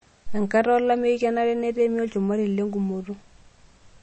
Enkata olameyu kenare netemi olchumati lengumoto.